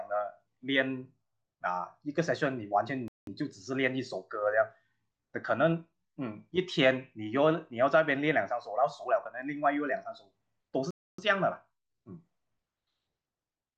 呢？练啊一个 session 你完全你就只是练一首歌这样，可能嗯一天你又你要在那边练两三首，然后熟了可能另外又两三首，都是这样的啦。嗯